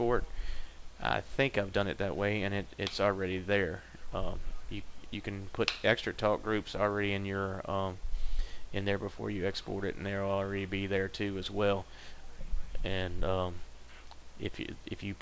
I think I've done it that way and it, it's already there. Um, you, you can put extra talk groups already in your um, in there before you export it and they'll already be there too as well and um, if you if you